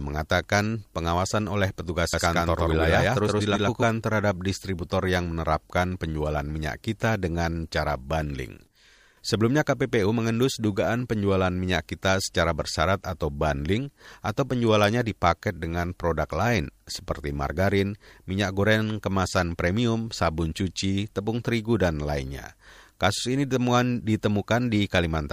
mengatakan pengawasan oleh petugas kantor wilayah terus dilakukan terhadap distributor yang menerapkan penjualan minyak kita dengan cara bundling. Sebelumnya KPPU mengendus dugaan penjualan minyak kita secara bersyarat atau bundling atau penjualannya dipaket dengan produk lain seperti margarin, minyak goreng kemasan premium, sabun cuci, tepung terigu, dan lainnya. Kasus ini ditemukan, ditemukan di Kalimantan